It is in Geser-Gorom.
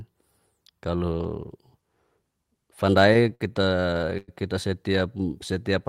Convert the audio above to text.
kalu fanda'i kita setiap